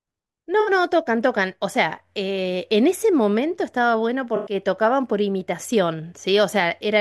No, no, tocan, tocan. O sea, eh, en ese momento estaba bueno porque tocaban por imitación, ¿sí? O sea, era